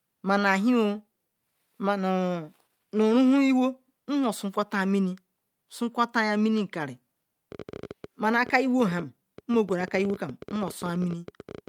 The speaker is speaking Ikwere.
ma nu aker mi ne ruhen wa mkam